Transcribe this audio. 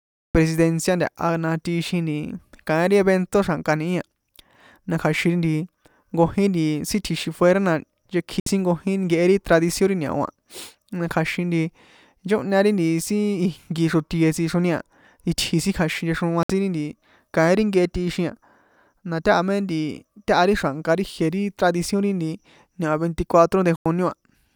presidencia ntaha na tꞌixin kaín ri evento xja̱nka ni̱hi a na kja̱xin nti nkojin nti sin tji̱xin fuera na nchekji sin nkojin nkehe ri tradición ri ñao a na kja̱xin nti nchóhña ri sin ijnko xrotie tsixroni a itji sin kja̱xin nchexroa kaín ri nkehe tixin a na táha mé nti táha ri xra̱̱nka ri ijie ri tradición ri ñao veinticuatro de junio a